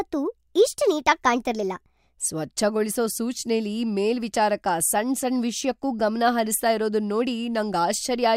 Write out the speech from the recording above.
ಯಾವತ್ತೂ ಇಷ್ಟು ನೀಟ್ ಆಗಿ ಕಾಣ್ತಿರ್ಲಿಲ್ಲ. ಸ್ವಚ್ಛಗೊಳಿಸೊ ಸೂಚ್ನೆಲಿ ಮೇಲ್ವಿಚಾರಕ ಸಣ್ ಸಣ್ ವಿಷ್ಯಕ್ಕೂ ಗಮನ ಹರಿಸ್ತಾ ಇರೋದನ್ ನೋಡಿ ನಂಗ್ ಆಶ್ಚರ್ಯ